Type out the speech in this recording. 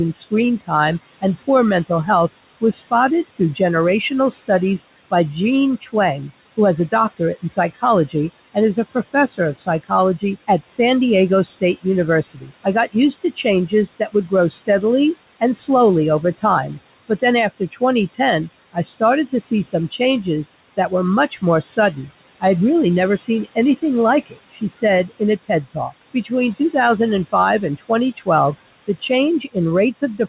screen time and poor mental health was spotted through generational studies by Jean Twenge, who has a doctorate in psychology and is a professor of psychology at San Diego State University. I got used to changes that would grow steadily and slowly over time, but then after 2010, I started to see some changes that were much more sudden. I had really never seen anything like it, she said in a TED Talk. Between 2005 and 2012, the change in rates of depressive